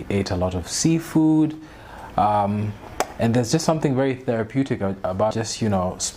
ate a lot of seafood um, and there's just something very therapeutic about just you know